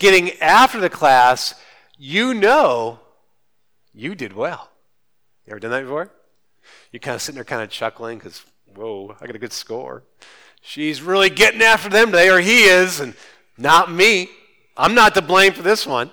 getting after the class, you know you did well. You ever done that before? You're kind of sitting there kind of chuckling because, whoa, I got a good score. She's really getting after them today, or he is, and not me. I'm not to blame for this one.